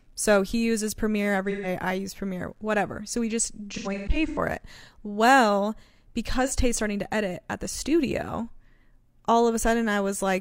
So he uses Premiere every day, I use Premiere, whatever. So we just joint pay for it. Well, because Tay's starting to edit at the studio, all of a sudden I was like,